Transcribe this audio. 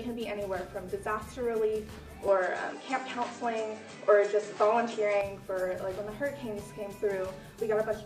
can be anywhere from disaster relief or um, camp counseling or just volunteering for like when the hurricanes came through, we got a bunch